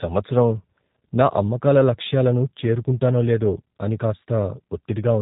సంవత్సరం నా అమ్మకాల లక్ష్యాలను చేరుకుంటానో లేదో అని కాస్త ఒత్తిడిగా